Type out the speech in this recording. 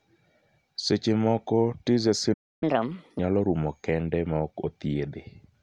Seche moko Tietze syndrome ,nyalo rumo kende ma ok othiedhe.